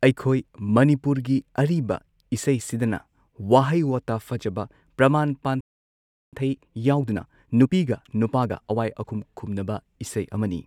ꯑꯩꯈꯣꯏ ꯃꯅꯤꯄꯨꯔꯒꯤ ꯑꯔꯤꯕ ꯏꯁꯩꯁꯤꯗꯅ ꯋꯥꯍꯩ ꯋꯥꯇꯥ ꯐꯖꯕ ꯄ꯭ꯔꯃꯥꯟ ꯄꯥꯟꯊꯩ ꯌꯥꯎꯗꯨꯅ ꯅꯨꯄꯤꯒ ꯅꯨꯄꯥꯒ ꯑꯋꯥꯏ ꯑꯈꯨꯝ ꯈꯨꯝꯅꯕ ꯏꯁꯩ ꯑꯃꯅꯤ꯫